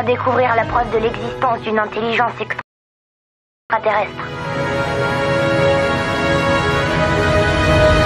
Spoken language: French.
à découvrir la preuve de l'existence d'une intelligence extraterrestre.